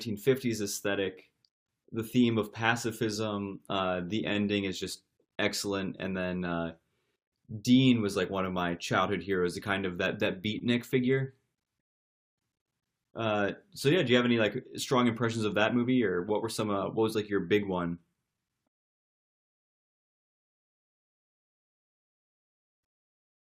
1950s aesthetic. the theme of pacifism. Uh, the ending is just excellent. And then uh, Dean was like one of my childhood heroes, the kind of that that beatnik figure. Uh, so yeah, do you have any like strong impressions of that movie, or what were some? Uh, what was like your big one?